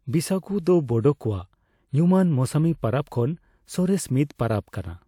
ᱵᱤᱥᱟᱜᱩ ᱫᱚ ᱵᱳᱰᱳ ᱠᱚᱣᱟᱜ ᱧᱩᱢᱟᱱ ᱢᱚᱥᱚᱢᱤ ᱯᱟᱨᱟᱵᱽ ᱠᱷᱚᱱ ᱥᱚᱨᱮᱥ ᱢᱤᱫ ᱯᱟᱨᱟᱵᱽ ᱠᱟᱱᱟ ᱾